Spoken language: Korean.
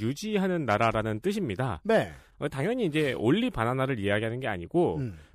유지하는 나라라는 뜻입니다. 네. 어, 당연히 이제 올리 바나나를 이야기하는 게 아니고 음.